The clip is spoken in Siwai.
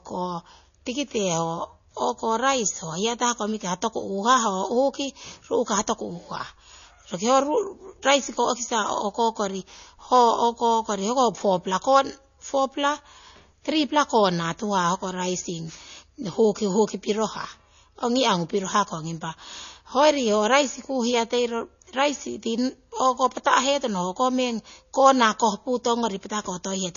Tikite ho raisi ho hiyatah komikah, toku uuhah ho huu ki ru'kah toku uuhah roki ho raisi ko'kisa o'ko kori hoko popara kona kori tiripara kona tuhah ho raisi tu'ki. ongi angu pirohakong impa hoyori ho raisi kuu hiyateiro raisi tii pata'hetono ho koh meng kona hoh putong ngori patakotoihetong